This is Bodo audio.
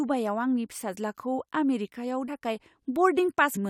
दुबाईआव आंनि फिसाज्लाखौ आमेरिकायाव थाखाय बर्डिं पासखौ होआखैमोन।